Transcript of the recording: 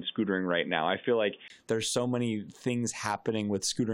scootering right now? I feel like there's so many things happening with scootering